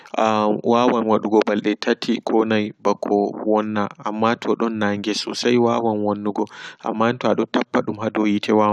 wawan wadugo ɓalde tati ko nai ɓako wonna amma todon naange sosai wawan wonnugo amma to a tappadum hadou hiite wawan